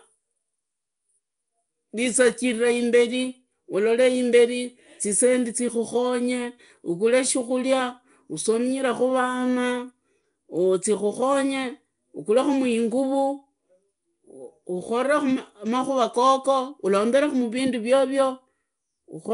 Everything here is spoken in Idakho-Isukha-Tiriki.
ulazicharira imberi, zisendi zimukhonye ugure shihuria usominyirekhu vana, zikukhonye, uqullekhu mguru, ukhole khumakura gogo, ulombere mu vindu vyovyo,